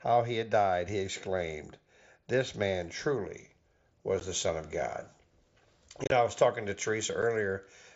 how he had died, he exclaimed, This man truly was the Son of God. You know, I was talking to Teresa earlier,